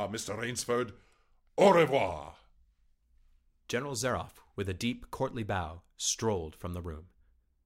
Mr. Rainsford. Au revoir. General Zaroff, with a deep, courtly bow, strolled from the room.